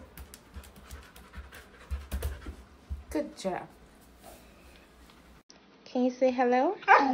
Good job. Can you say hello?